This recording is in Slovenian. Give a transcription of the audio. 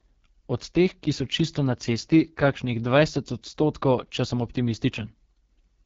Od teh, ki so čisto na cesti, kakšnih dvajset odstotkov, če sem optimističen.